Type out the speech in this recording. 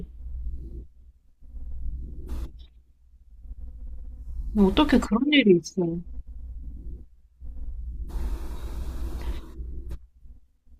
뭐 어떻게 그런 일이 있어.